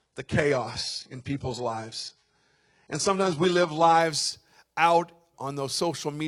the chaos in people's lives. And sometimes we live lives out on those social